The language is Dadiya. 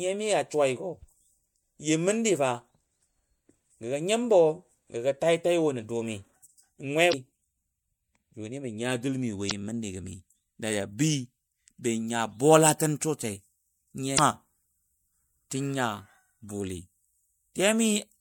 nyaya a suwa go məndi fa gəgɔ nyimbɔ gə gɔ tai tai wo nə dʊmi, n jʊni mə nya dʊlmi woi nyim məndi gəmi, daja bɨɨ n nya bolatən sosai nyiya gwanga tin nya buli. tiya mi